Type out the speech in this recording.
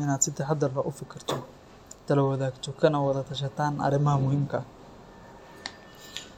in aad si taxadar leh u fikirto, talo wadaagto, kana wada tashataan arrimaha muhiimka ah.